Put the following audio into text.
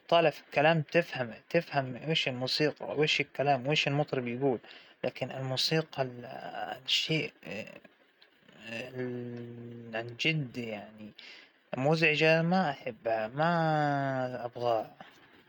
وببنيه من أول وجديد، إنه بس- بمارس هواياتى، بظبط البيت، بظبط حالى، بجلس مع أطفالى، فى ألف شغلة وشغلة فينا نساويها بهاى الثلث ساعات، لكن المشكلة إنه ما عندى هادا الثلاث ساعات ال- الفاضيين.